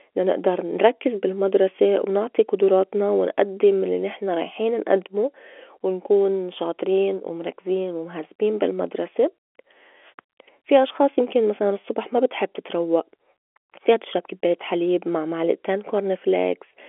لا نئدر نركّز بالمدرسة ونعطي قُدراتنا ونأدّم الّي نحن رايحين نأدمو ونكون شاطرين ومركزين ومهزبين بالمدرسة. في أشخاص يمكن مسلاً الصُّبح ما بتحب تتروّء فيا تشرب كبّاية حليب مع معلئتين كورن فليكس